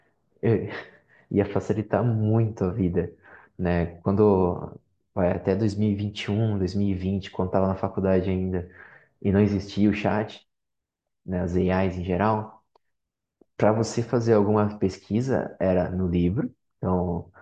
eu- ia facilitar muito a vida, né? Quando. vai, Até 2021, 2020, quando tava na faculdade ainda, e não existia o chat, né, as AIs em geral, para você fazer alguma pesquisa era no livro. Então,